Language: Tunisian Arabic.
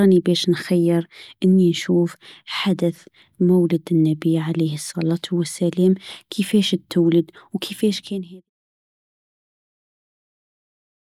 راني باش نخير اني نشوف حدث مولد النبي عليه الصلاة والسلام كيفاش تولد وكيفاش كان هذاك النهار لي تولد فيه وكيفاش ولات